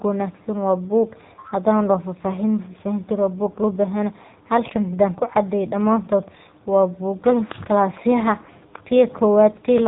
wanagsan waa book hadaan daho faa fahin ma fahin karin wa book lobahanyahay, halkan hadaan ku cadeyo damaantot wa bugal kalasyaha ki kowad ki